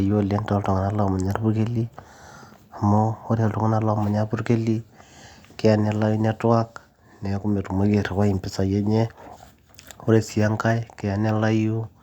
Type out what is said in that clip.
oleng toltung'anak loomanya irpurkeli amu ore iltunng'ana loomanya irpurkeli keya nelai network neeku metumoki airriwai impisai enye ore sii enkae keya nelayu